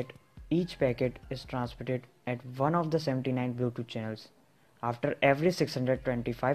that, each packet is transmitted at one of the 79 Bluetooth channels after every 625